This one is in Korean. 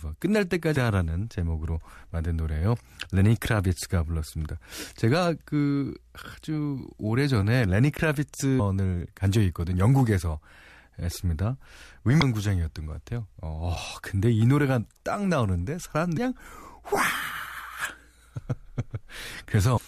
over. 끝날 때까지 아니다라는 제목으로 만든 노래예요. 레니 크라비츠가 불렀습니다. 제가 그 아주 오래전에 레니 크라비츠 공연을 간 적이 있거든. 영국에서 했습니다. 윈블던 구장이었던 것 같아요. 어, 근데 이 노래가 딱 나오는데 사람들이 그냥 와! 그래서